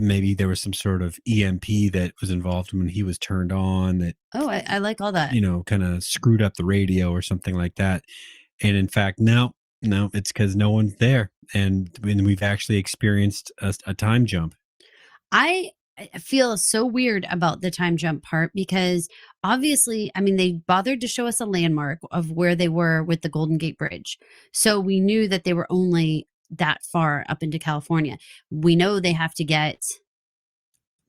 maybe there was some sort of EMP that was involved when he was turned on that. Oh, I, I like all that. You know, kind of screwed up the radio or something like that. And in fact, now no, it's because no one's there, and, and we've actually experienced a, a, time jump. I I feel so weird about the time jump part because obviously, I mean, they bothered to show us a landmark of where they were with the Golden Gate Bridge. So we knew that they were only that far up into California. We know they have to get